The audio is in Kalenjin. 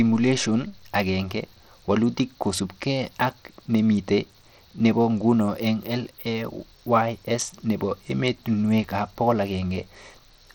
Simulation 1, walutik kosubke ake nemite nebo nguno eng LAYS chebo ematnwek 157